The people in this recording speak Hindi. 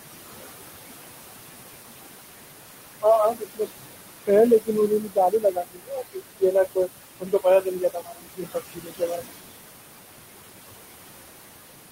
हाँ हाँ, मतलब है लेकिन उन्होंने जाली लगा दी ना अभी कि ये ना कोई उनको पता चल गया था हमारे ये सब चीजों के बारे में